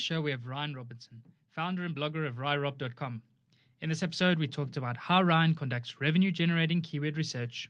show we have Ryan Robinson, founder and blogger of RyRob.com. In this episode, we talked about how Ryan conducts revenue generating keyword research,